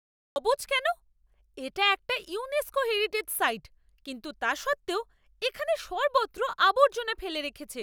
অবুঝ কেন? এটা একটা ইউনেস্কো হেরিটেজ সাইট কিন্তু তা সত্ত্বেও এখানে সর্বত্র আবর্জনা ফেলে রেখেছে।